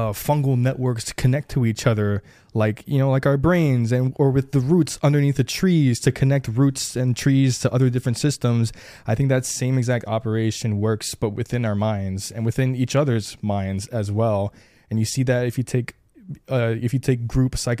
uh, fungal networks connect to each other, like you know, like our brains, and or with the roots underneath the trees to connect roots and trees to other different systems. I think that same exact operation works, but within our minds and within each other's minds as well. And you see that if you take uh, if you take group